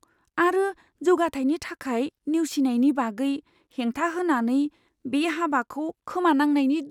आरो जौगाथायनि थाखाय नेवसिनायनि बागै हेंथा होनानै बे हाबाखौ खोमानांनायनि